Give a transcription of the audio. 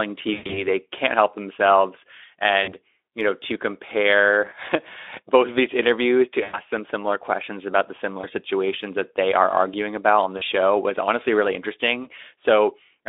TV. They can't help themselves. And you know, to compare both of these interviews to ask them similar questions about the similar situations that they are arguing about on the show was honestly really interesting. So I